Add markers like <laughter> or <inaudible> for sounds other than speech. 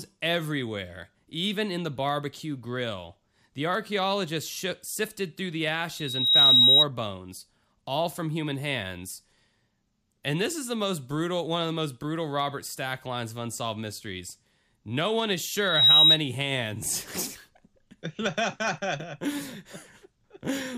everywhere, even in the barbecue grill. The archaeologists sh- sifted through the ashes and found more bones, all from human hands. And this is the most brutal, one of the most brutal Robert Stack lines of Unsolved Mysteries. No one is sure how many hands. <laughs> <laughs>